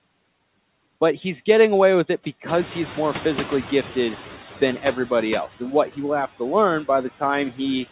But he's getting away with it because he's more physically gifted than everybody else. And what he will have to learn by the time he,